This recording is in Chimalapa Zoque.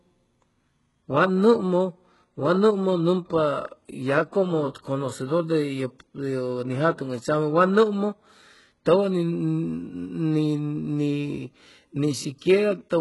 wa nʉmʉ wa nʉmʉ nʉmpa ya como conocedor de yʉ yʉ ni jatʉŋ hʉy tzame wa nʉmʉ tʉwan ni ni siquira